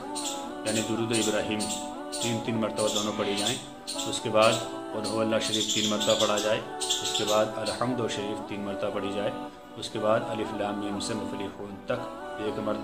यानी दुरुद इब्राहिम तीन तीन मरतबा दोनों पढ़ी जाएँ उसके बाद अल्लाह शरीफ तीन मरतबा पढ़ा जाए उसके बाद अलहमद शरीफ तीन मरतबा पढ़ी जाए उसके बाद अलिफ्लामीम से खून तक एक मरतबा